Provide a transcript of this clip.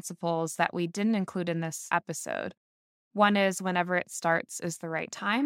principles that we didn't include in this episode. One is whenever it starts is the right time,